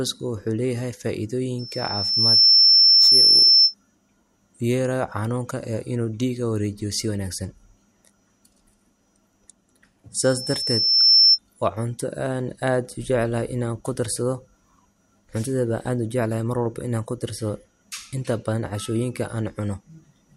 wuxu leyahy faidoyinka cafimad sii uu uyareyo xanunka yareynayo inu diga warejiyo si wanagsan, sas dartet waa cunto aan aad ujeclahy inan kudarsadho, cuntadha ban aad ujeclahy inan kudarsadho inta badhan cashoyinka aan cuno.